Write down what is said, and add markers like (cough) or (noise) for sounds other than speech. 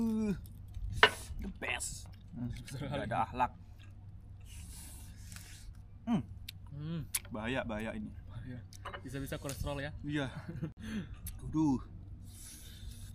the best nggak ada akhlak hmm. Hmm. bahaya bahaya ini bisa-bisa kolesterol ya iya (laughs) aduh